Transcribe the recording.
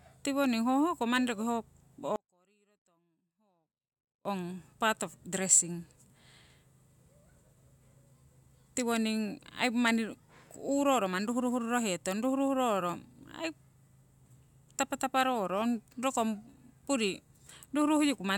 tiwoning hoho ko manni ong part of dressig. Tiwoning aii manni uuroro manni ruhruh roro hetong, ruhruh roro aii tapataparoro ong rokong puri ruhruh yiku manni